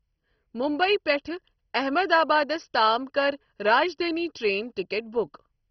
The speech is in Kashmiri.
ممبیہِ پٮ۪ٹھٕ احمدآبادَس تام کَر راجدھانی ٹرین ٹکٹ بُک۔